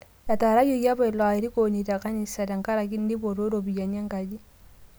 Etaarayioki apa ilo airukoni te kanisa te nkaraki neipotuo ropiyiani enkaji